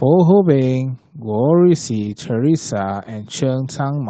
Fong Hoe Beng Goh Rui Si Theresa and Cheng Tsang